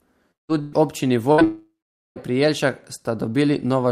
Tudi občini Vojnik pri Jelšah sta dobili nova